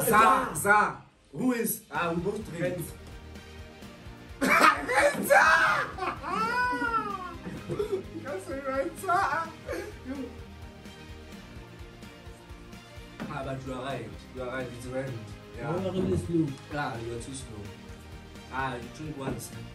Sa, Sa. Who is? Ah, we both friends. That's say Renta. Ah, but you are right. You are right. It's rent. Yeah. Ah, you're too slow. Ah, you're too slow. Ah, you drink once.